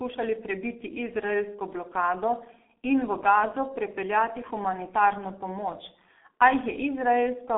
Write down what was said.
poskušali prebiti izraelsko blokado in v Gazo prepeljati humanitarno pomoč, a jih je izraelska